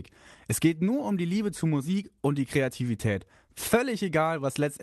Es geht nur um die Liebe zu Musik und die Kreativität. Völlig egal, was letztendlich